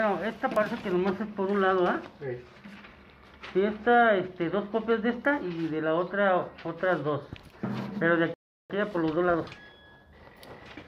Bueno, esta parece que nomás es por un lado, ¿ah? Sí. esta, este, dos copias de esta y de la otra, otras dos. Pero de aquella por los dos lados.